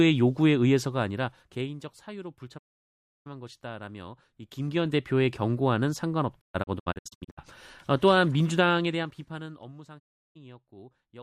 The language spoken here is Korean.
요구에 의해서가 아니라 개인적 사유로 불참한 것이다라며 이 김기현 대표의 경고와는 상관없다라고도 말했습니다. 어, 또한 민주당에 대한 비판은 업무상 해프닝이었고